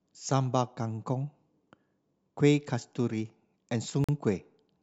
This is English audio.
Sambal Kangkong Kuih Kasturi and soon kway